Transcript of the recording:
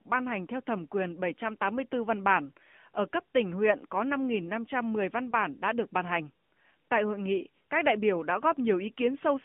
ban hành theo thẩm quyền 784 văn bản. Ở cấp tỉnh huyện có 5.510 văn bản đã được ban hành. Tại hội nghị, các đại biểu đã góp nhiều ý kiến sâu